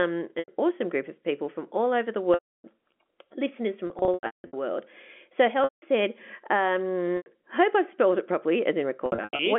um awesome group of people from all over the world listeners from all over the world. So Helga said, um, hope I've spelled it properly, as in recorder. What